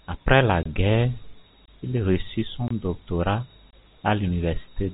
Après la guerre, il reçut son doctorat à l'université de